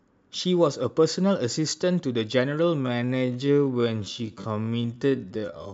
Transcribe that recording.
she was a personal assistant to the general manager when she committed the